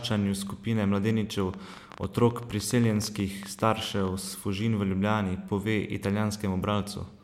odraščanju skupine mladeničev, otrok priseljenskih staršev s Fužin v Ljubljani, pove italijanskemu bralcu?